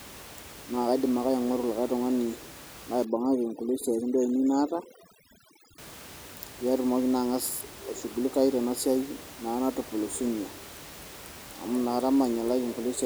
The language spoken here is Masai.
naa kaidim ake aing'oru likae tung'ani laibung'aki kulie siaitin aainei naata, peyie atumoki naa angas aishugulinae tena siai natupulusnye. amu ina kata maing'ialaki kulie